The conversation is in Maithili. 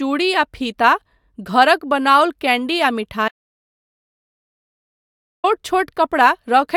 चूड़ी आ फीता, घरक बनाओल कैन्डी आ मिठाई, छोट छोट कपड़ा रखैत